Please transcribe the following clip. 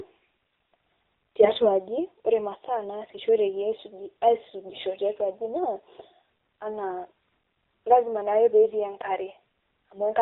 tiatua aaji, imasaaa naasishoreki aisujishore tiatua aaji naa, lazima naake peyie etii enkare, amuu enkare